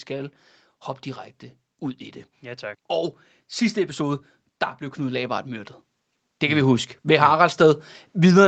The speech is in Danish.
skal hoppe direkte ud i det. Ja, tak. Og sidste episode, der blev Knud Lavard myrdet. Det kan vi huske. Ved Haraldsted. Vidnerne